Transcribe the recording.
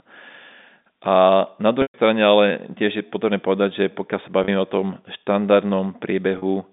A na druhej strane ale tiež je potrebné povedať, že pokiaľ sa bavíme o tom štandardnom priebehu